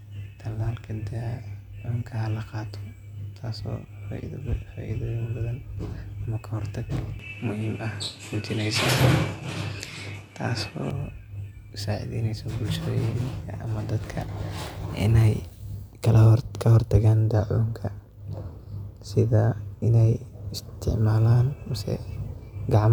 adkeeyay